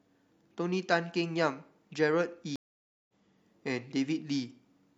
Tony Tan Keng Yam Gerard Ee and David Lee